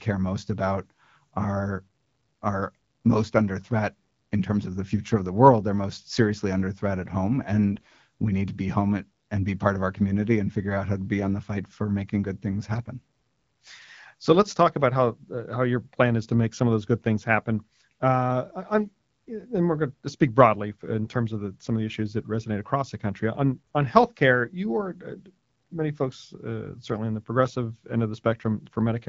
care most about are are most under threat in terms of the future of the world. They're most seriously under threat at home and we need to be home at, and be part of our community and figure out how to be on the fight for making good things happen." So let's talk about how uh, how your plan is to make some of those good things happen. Uh, I'm and we're going to speak broadly in terms of the, some of the issues that resonate across the country on on healthcare. You are uh, many folks, uh, certainly in the progressive end of the spectrum for Medicare